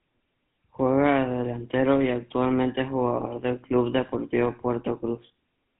Juega de delantero y actualmente es jugador del Club Deportivo Puerto Cruz.